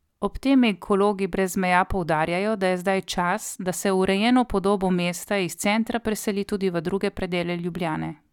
Ob tem Ekologi brez meja poudarjajo, da je zdaj čas, da se urejeno podobo mesta iz centra preseli tudi v druge predele Ljubljane.